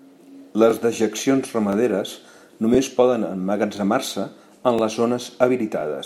Les dejeccions ramaderes només poden emmagatzemar-se en les zones habilitades.